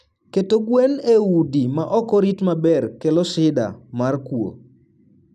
Keto gwen e udi ma ok orit maber kelo shida mar kuo.